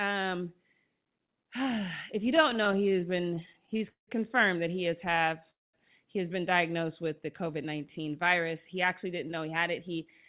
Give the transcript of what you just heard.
Um, if you don't know, he has been, he's confirmed that he has have he has been diagnosed with the COVID 19 virus. He actually didn't know he had it. He, if you don't know,